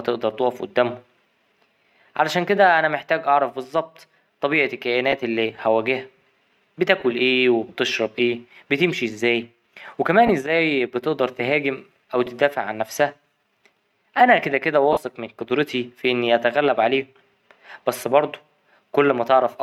تقدر تقف قدامهم علشان كده أنا محتاج أعرف بالظبط طبيعة الكائنات اللي هواجهها بتاكل ايه وبتشرب ايه بتمشي ازاي وكمان ازاي بتقدر تهاجم أو تدافع عن نفسها أنا كده كده واثق من قدرتي في إني أتغلب عليهم بس بردو كل ما تعرف